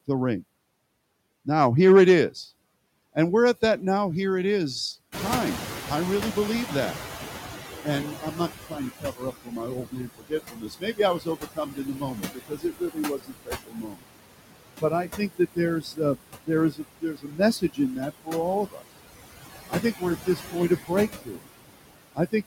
the ring. Now, here it is. And we're at that now, here it is time. I really believe that. And I'm not trying to cover up for my old man forgetfulness. Maybe I was overcome in the moment because it really was a special moment. But I think that there's a, there is a, there's a message in that for all of us. I think we're at this point of breakthrough. I think